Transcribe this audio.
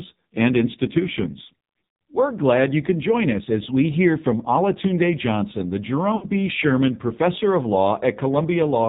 and institutions. We're glad you can join us as we hear from Olatunde Johnson, the Jerome B. Sherman Professor of Law at Columbia Law